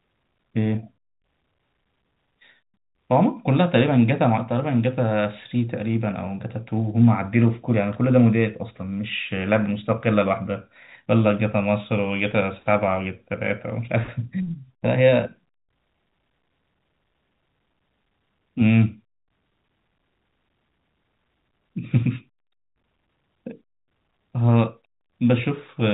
إيه هم كلها تقريبا جاتا مع... تقريبا جاتا 3 تقريبا أو جاتا 2 هم عدلوا في كل يعني كل ده موديلات أصلا مش لعبة مستقلة لوحدها ولا جاتا مصر وجاتا 7 وجاتا 3 ومش عارف لا هي مم. ها بشوف